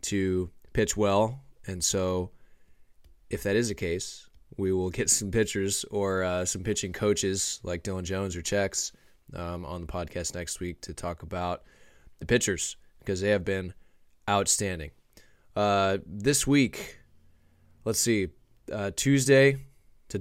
to pitch well. And so, if that is the case, we will get some pitchers or uh, some pitching coaches like Dylan Jones or Checks um, on the podcast next week to talk about the pitchers because they have been outstanding. Uh, this week, let's see, uh, Tuesday,